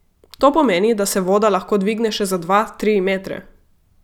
To pomeni, da se voda lahko dvigne še za dva, tri metre.